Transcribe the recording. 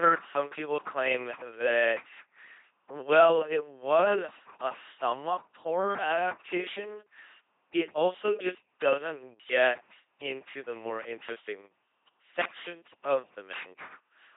heard some people claim that well it was a somewhat poor adaptation it also just doesn't get into the more interesting sections of the manga